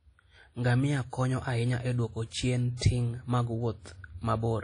Ngamia konyo ahinya e duoko chien ting' mag wuoth mabor.